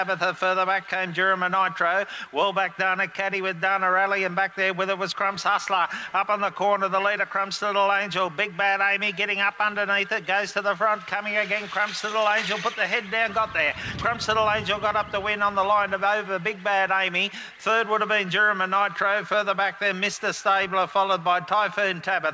Tabitha. Further back came Jurima Nitro. Well back at Caddy with Dana Rally. And back there with it was Crumbs Hustler. Up on the corner, the leader Crumbs Little Angel. Big Bad Amy getting up underneath it. Goes to the front. Coming again. Crumbs Little Angel put the head down. Got there. Crumbs Little Angel got up to win on the line of over Big Bad Amy. Third would have been Jurima Nitro. Further back then Mr. Stabler, followed by Typhoon Tabitha.